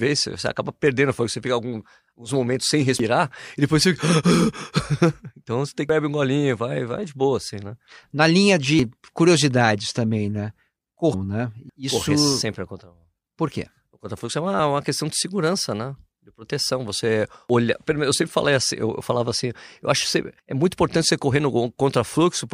vez, você acaba perdendo a você fica algum, alguns momentos sem respirar, e depois você Então você tem que beber um golinho, vai, vai de boa assim, né? Na linha de curiosidades também, né? Correr né? Isso Correr sempre na contramão. Por quê? Botafogo isso é uma, uma questão de segurança, né? De proteção. Você olha. Eu sempre falei assim, eu falava assim, eu acho que é muito importante você correr no contrafluxo,